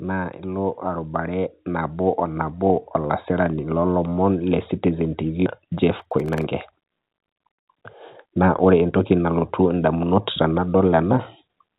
naa ilo arubare nabo o nabo olasirani lolomon le citizen tv Jeff koinange naa ore entoki nalotu indamunot tanadol ena